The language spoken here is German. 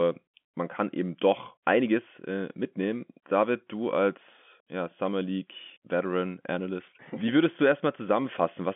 aber man kann eben doch einiges äh, mitnehmen. David, du als ja, Summer League Veteran Analyst, wie würdest du erstmal zusammenfassen? Was